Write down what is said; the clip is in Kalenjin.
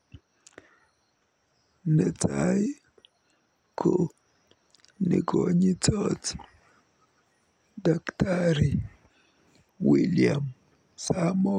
Netai ko nekonyitot Daktari William Samoei